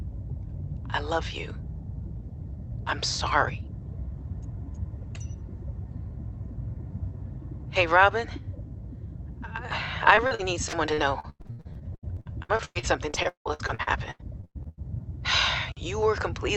I love you. I'm sorry. Hey, Robin. I, really need someone to know. I'm afraid something terrible is gonna happen. You were completely